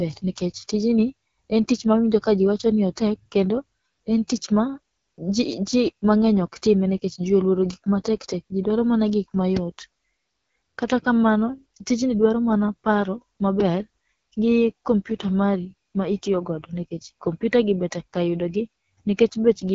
nikech tijni en tich mawinjo ka ji mang'eny wacho ni otek kendo en tich maji mang'eny ok time nikech ji oluoro gik matek tek ji dwaro mana gik mayot. Kata kamano tijni dwaro mana paro maber gi kompiuta mari ma iiyo godo nikech kompiutagi be tekga yudogi nikech bechgi